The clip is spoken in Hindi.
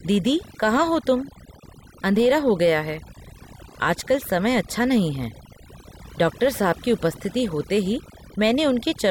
दीदी, कहाँ हो तुम? अंधेरा हो गया है। आजकल समय अच्छा नहीं है। डॉक्टर साहब की उपस्थिति होते ही मैंने उनके